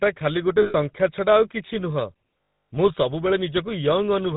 ଖାଲି ଗୋଟେ ସଂଖ୍ୟା ଛଡ଼ା ଆଉ କିଛି ନୁହଁ । ମୁଁ ସବୁବେଳେ ନିଜକୁ ୟଙ୍ଗ୍